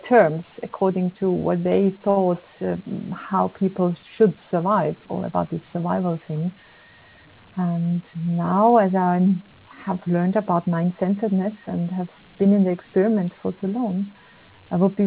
terms, according to what they thought um, how people should survive, all about this survival thing. And now, as I have learned about nine centeredness and have been in the experiment for so long, I would be